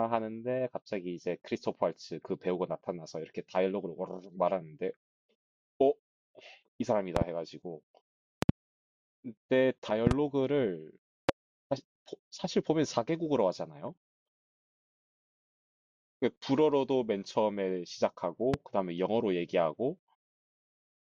하는데 갑자기 이제 크리스토퍼 할츠 그 배우가 나타나서 이렇게 다이얼로그를 오르르 말하는데 어? 이 사람이다 해가지고 그때 다이얼로그를 사실, 보- 사실 보면 4개국으로 하잖아요. 그 불어로도 맨 처음에 시작하고, 그 다음에 영어로 얘기하고,